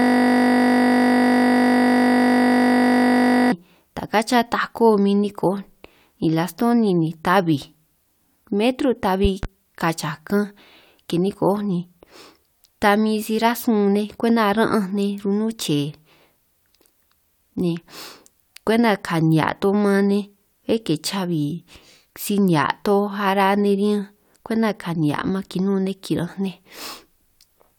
ta kán chihia takó min nikoj, ni lastoni ni ta bij metro ta'bi ka chakanj kinikoj ni ta min si ránj sunj nej kwenta ra'anj nej ru'nun che'e, ni kwenta ka nihia' toj man nej bé ke chabi si nihia' toj araj nej riñanj kwenta ka nihia' man kinun nej kira'anj nej.